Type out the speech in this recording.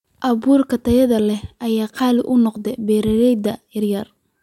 Abuurka tayada leh ayaa qaali u noqday beeralayda yaryar.